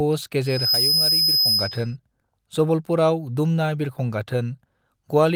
भोज गेजेर हायुंआरि बिरखं गाथोन, जबलपुराव डुमना बिरखं गाथोन,